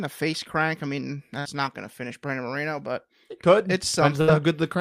in a face crank. I mean, that's not going to finish Brandon Moreno, but it could. It's something. Depends how good the